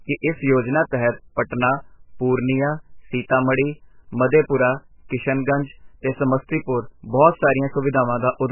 ਕਿ ਇਸ ਯੋਜਨਾ ਤਹਿਤ ਪਟਨਾ, ਪੂਰਨੀਆ, ਸੀਤਾਮੜ੍ਹੀ, ਮਧੇਪੁਰਾ, ਕਿਸ਼ਨਗੰਜ ਤੇ ਸਮੱਸਤੀਪੁਰ ਬਹੁਤ ਸਾਰੀਆਂ ਸੁਵਿਧਾਵਾਂ ਦਾ